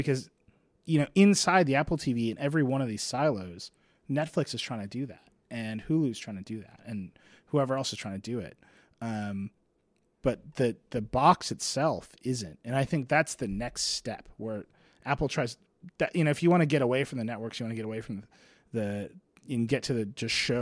because, you know, inside the Apple TV in every one of these silos, Netflix is trying to do that, and Hulu's trying to do that, and whoever else is trying to do it. Um, but the the box itself isn't, and I think that's the next step where Apple tries. That, you know, if you want to get away from the networks, you want to get away from the, the and get to the just shows